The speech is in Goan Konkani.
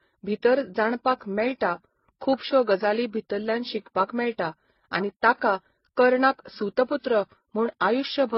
भितर जाणपाक मेळटा खुबश्यो गजाली भितरल्यान शिकपाक मेळटा आनी ताका कर्णाक सूत पूत्र म्हण आयूश्यभर